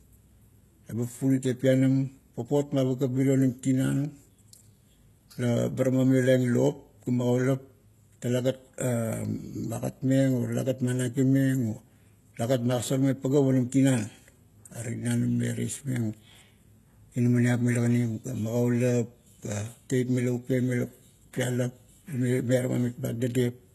eba fulutieng pianam. Papot ma pagap mirie onim tinan, la bar mamiolaing lop ga magaulup ga, teip mila mila uke me pailap la miaramam mitmat dadep.